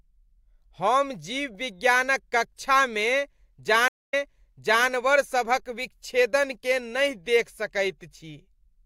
हम जीवविज्ञानक कक्षामे जानवरसभक विच्छेदनकेँ नहि देखि सकैत छी।